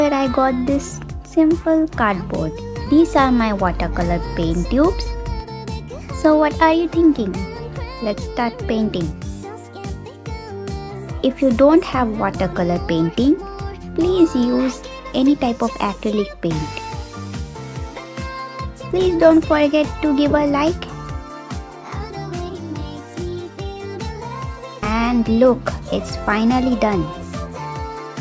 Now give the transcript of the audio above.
I got this simple cardboard. These are my watercolor paint tubes. So what are you thinking? Let's start painting. If you don't have watercolor painting, please use any type of acrylic paint. Please don't forget to give a like. And look, it's finally done.